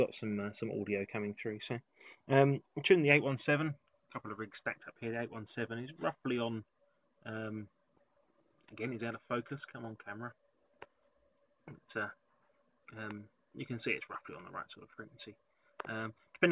got some uh, some audio coming through. So um, I'm tuning the 817, a couple of rigs stacked up here. The 817 is roughly on um, again, he's out of focus. Come on, camera. But, uh, um, you can see it's roughly on the right sort of frequency. Um, depending